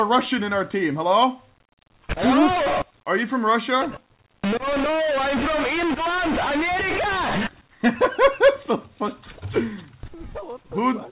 a Russian in our team. Hello? Hello? Are you from Russia? No, no, I'm from England, America! so fuck. Who,